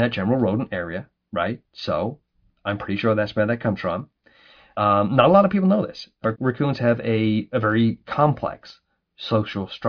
that general rodent area, right? So I'm pretty sure that's where that comes from. Um, not a lot of people know this, but raccoons have a, a very complex social